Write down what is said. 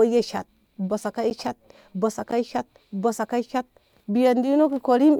woi shat a basa kai shat basa kai shat basa kai shat biya dino ki kori